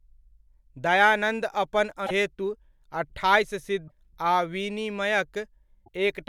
दयानन्द अपन हेतु अठाइस आ विनिमयक एकटा